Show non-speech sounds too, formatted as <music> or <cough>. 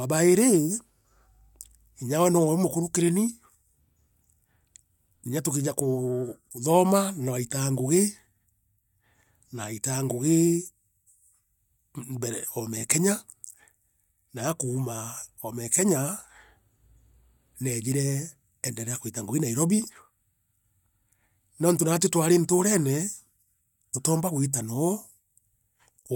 bairi, inya we nowe mukuru kiri ni, inya tukiija kuu kuthoma, no aitaa ngugi naitaa ngugi <hesitation> mbere. oome e Kenya, na akuuma oome e Kenya neejire eendelea kuita ngugi Nairobi, nontu naatwi twaari ntureene, tutoomba gwita, noo,